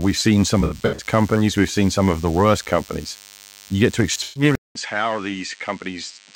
We've seen some of the best companies, we've seen some of the worst companies. You get to experience how these companies